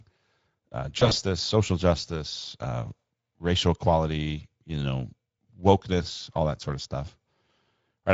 uh, justice, social justice, uh, racial equality, you know wokeness, all that sort of stuff. Right?